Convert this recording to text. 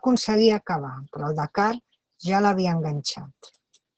aconseguir acabar però el Dakar ja l'havia enganxat.